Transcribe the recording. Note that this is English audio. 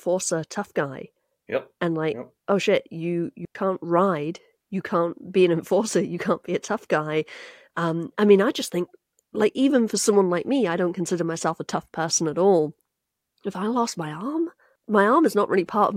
enforcer, tough guy. Yep. And like, yep. oh shit, you you can't ride, you can't be an enforcer, you can't be a tough guy. Um, I mean, I just think like even for someone like me, I don't consider myself a tough person at all. If I lost my arm, my arm is not really part of